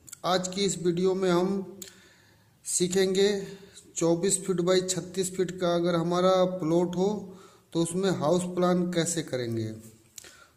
आज की इस वीडियो में हम सीखेंगे 24 फीट बाई 36 फीट का अगर हमारा प्लॉट हो तो उसमें हाउस प्लान कैसे करेंगे